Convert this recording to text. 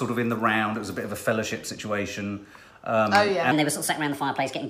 sort of in the round. It was a bit of a fellowship situation. Um, oh, yeah. And they were sort of sat around the fireplace getting